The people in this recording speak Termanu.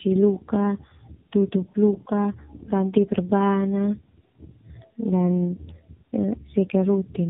luka, tutup luka, ganti perban ah dan seka rutin